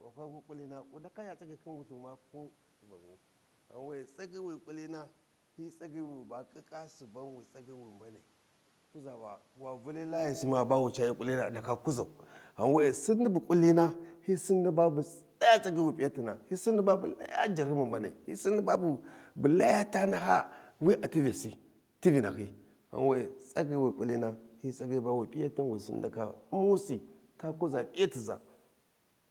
wa kwa khin kulina wu ndaka iya tsaghi khi wulltu ma ko tivanwi ghan we’e tsaghi wi kuline hi tsaghi wi ba khika subani wi tsagyi wi mbani kuza vawa vuli layasi maba wu layi kulina a ndake kuzau ghan we’e sinni bu kulina hi sinni ba bu laya tsagyi wi p;iyati hi sinni babu laya ta naha wi’a ti hesitation a ti vinahi ghan we’e tsagyi wi kulina hi tsagyi wi sinni ndake ndaka umusi ta kuza p’iyatna